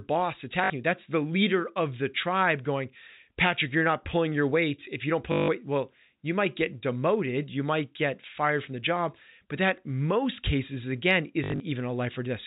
boss attacking you. That's the leader of the tribe going, Patrick, you're not pulling your weight. If you don't pull weight, well, you might get demoted, you might get fired from the job, but that most cases, again, isn't even a life or death